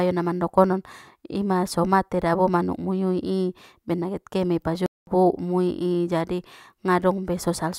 bayo namandokonon, ima so mate dabo manuk muyui i, baen naget kemei pajolo bouk muyui jadi, ngga dong be sosal